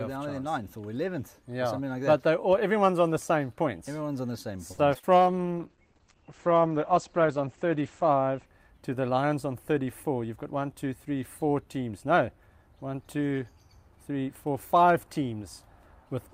of now they're ninth or eleventh, yeah, or something like that. But everyone's on the same points. Everyone's on the same points. So from from the Ospreys on 35 to the Lions on 34, you've got one, two, three, four teams. No, one, two, three, four, five teams with